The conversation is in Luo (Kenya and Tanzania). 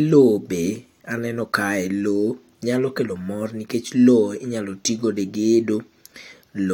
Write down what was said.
loo be, aneno kae loo nyalo kelo mor nikech loo inyalo tigodo e gedo,